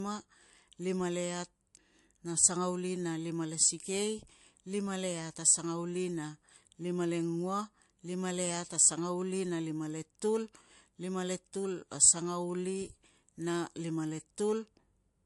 lima le iat na sangauli na lima le sikei, lima le iat a sangauli na lima lengua, lima le iat a sangauli na lima le tul, lima le tul a sangauli na lima le tul,